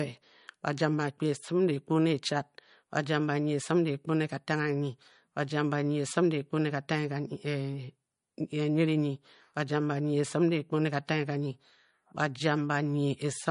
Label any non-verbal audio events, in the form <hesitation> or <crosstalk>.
bajam banyi esim dehkpo ne echad. bajsm banyi esim dehkpo ne katangheganyi. bajam banyi esim dehkpo ne <hesitation> nyirinyi. bajam banyi esim dehkpo ne katangheganyi. bajam banyi esim